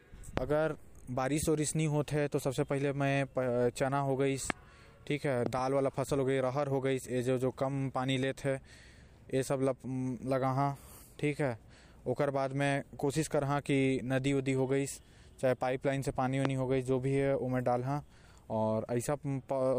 अगर पानी नि गिरते त मै चना ल लगाया करु आऊ दाल वाला फसल जैसे राहर हो गइस। जो कम पानी चाहत हे साथ ही मैं बोर वेल के सुविधा ल अपनाहु।